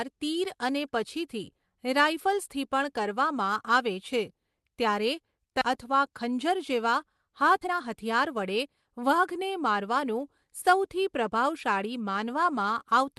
તીર અને પછીથી રાઇફલ્સથી પણ કરવામાં આવે છે, ત્યારે અથવા ખંજર જેવા હાથના હથિયાર વડે વાઘને મારવાનું સૌથી પ્રભાવશાળી માનવામાં આવતું